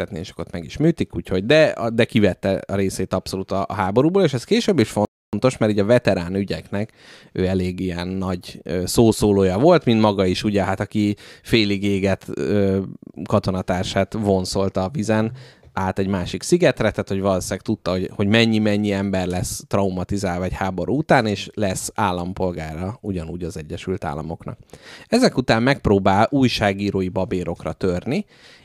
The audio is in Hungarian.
és akkor ott meg is műtik, úgyhogy de, de kivette a részét abszolút a, a háborúból, és ez később is fontos, mert így a veterán ügyeknek ő elég ilyen nagy szószólója volt, mint maga is, ugye, hát aki félig égett katonatársát vonszolta a vizen, át egy másik szigetre, tehát hogy valószínűleg tudta, hogy, hogy mennyi-mennyi ember lesz traumatizálva egy háború után, és lesz állampolgára ugyanúgy az Egyesült Államoknak. Ezek után megpróbál újságírói babérokra törni,